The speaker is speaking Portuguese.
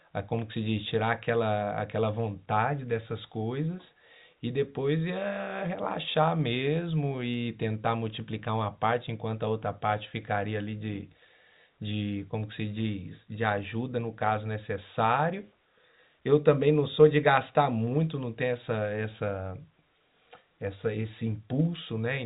a- como que se diz, tirar aquela, aquela vontade dessas coisas, e depois ia relaxar mesmo e tentar multiplicar uma parte, enquanto a outra parte ficaria ali de, de, como que se diz, de ajuda no caso necessário. Eu também não sou de gastar muito, não tenho essa, essa essa esse impulso, né?